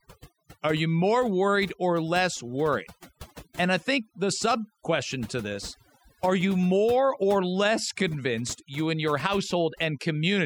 Are you more worried or less worried? And I think the sub question to this are you more or less convinced you and your household and community